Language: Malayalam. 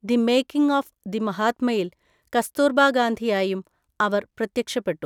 'ദി മേക്കിംഗ് ഓഫ് ദി മഹാത്മ'യിൽ കസ്തൂർബാ ഗാന്ധിയായും അവർ പ്രത്യക്ഷപ്പെട്ടു.